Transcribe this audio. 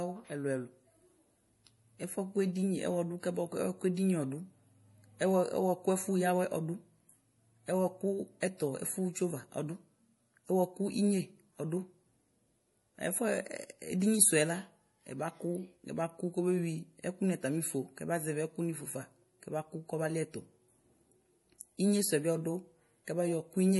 ɛlʋ ɛlʋ ɛfɔkʋ edini ɛwɔdʋ kɛbɔkʋ edini ɔdʋ ɛwɔkʋ ɛfuya awɛ ɔdʋ ɛwɔkʋ ɛtɔ ɛfʋxa itsava ɔdʋ ɛwɔkʋ inye ɔdʋ edisʋɛla ɛbakʋ kɔbewi ɛkʋni amifo kɛbayɛvi ɛkʋni fʋefa kɛbakʋ kɔbaliɛtʋ inye sʋɛbi ɔdʋ kɛbayɔ ku inye